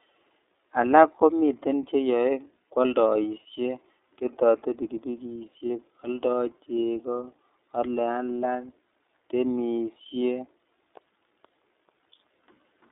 Alak komiten kwaldoisie, ketote bikibikisiek, aldo chego, ale alak, temisie,